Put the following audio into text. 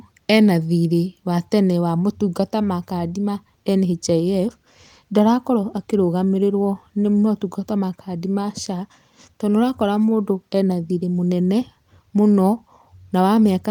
ena thirĩ wa tene wa motungata ma kandi ya NHIF, ndarakorwo akĩrũgamĩrĩrwo nĩ motungata ma kandi ma SHA tondũ nĩ ũrakora mũndũ ena thirĩ mũnene mũno na wa mĩaka